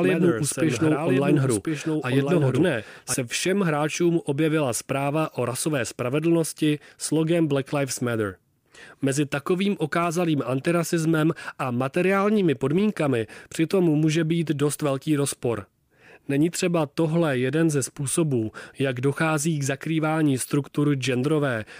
Matter jsem hrál jednu úspěšnou online hru a jednoho dne se všem hráčům objevila zpráva o rasové spravedlnosti s logem Black Lives Matter. Mezi takovým okázalým antirasismem a materiálními podmínkami přitom může být dost velký rozpor. Není třeba tohle jeden ze způsobů, jak dochází k zakrývání struktur genderové